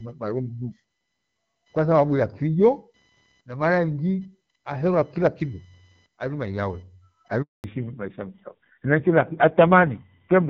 marwe mnu kwathabu ya kiho na mara ingi aheerwa ni kila kindo airima iyawe airime iishi maisha mrechawe. Atamani kila mndu